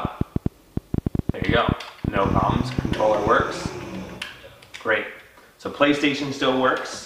there you go. No problems, controller works. Great. So PlayStation still works.